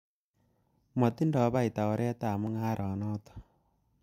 Motindoi baita oretab mung'aranoton.